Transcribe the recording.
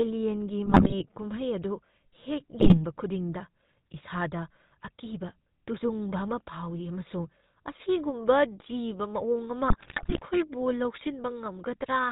"ꯑꯦꯂꯤꯌꯟ"ꯒꯤ ꯃꯃꯤ ꯀꯨꯝꯍꯩ ꯑꯗꯨ ꯍꯦꯛ ꯌꯦꯡꯕ ꯈꯨꯗꯤꯡꯗ ꯏꯁꯥꯗ ꯑꯀꯤꯕ ꯇꯨꯖꯨꯡꯕ ꯑꯃ ꯐꯥꯎꯏ ꯑꯃꯁꯨꯡ ꯑꯁꯤꯒꯨꯝꯕ ꯖꯤꯕ ꯃꯑꯣꯡ ꯑꯃꯅ ꯑꯩꯈꯣꯏꯕꯨ ꯂꯧꯁꯤꯟꯕ ꯉꯝꯒꯗ꯭ꯔꯥ